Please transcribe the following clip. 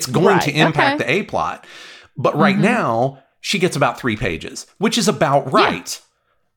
going right. to impact okay. the a plot but right mm-hmm. now she gets about three pages which is about right